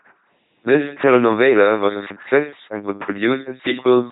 This telenovela was a success and would produce a sequel